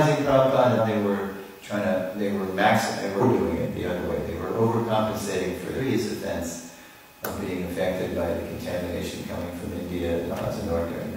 Prabhupada they were trying to, they were maxim, they overdoing it the other way. They were overcompensating for their previous offense of being affected by the contamination coming from India that Prabhupada's an ordinary